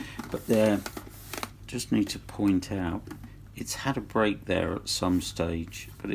But there, just need to point out, it's had a break there at some stage, but